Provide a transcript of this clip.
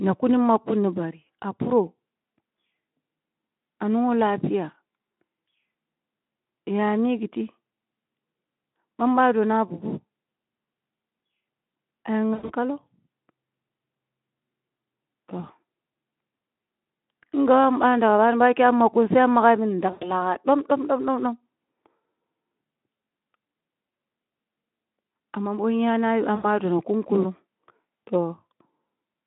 na kuni mekkun ni bari a puro, a nongo lafiya, yaya migiti, banbado na ayankam kalam ngabbawun bandega bani boh a kya makun sai a maga bi ndega laya dom dom dom dom dom, amma boh nya nabi bari kun kullung, toh